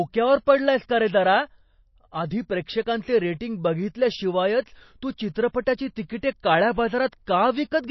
डोक्यावर पडलायस का रे जरा? आधी प्रेक्षकांचे रेटिंग बघितल्याशिवायच तू चित्रपटाची तिकिटे काळ्या बाजारात का विकत